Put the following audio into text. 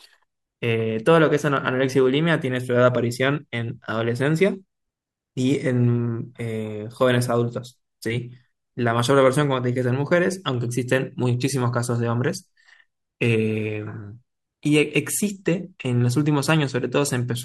Eh, todo lo que es ano- anorexia y bulimia tiene su edad de aparición en adolescencia y en eh, jóvenes adultos, ¿sí? La mayor proporción, como te dije, es en mujeres, aunque existen muchísimos casos de hombres. Eh, y e- existe, en los últimos años sobre todo se empezó